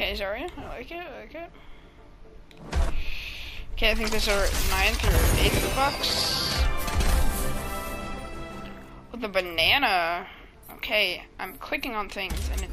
Okay, Zarya, I like it, I like it. Okay, I think those are 9th or 8th bucks. With a banana. Okay, I'm clicking on things and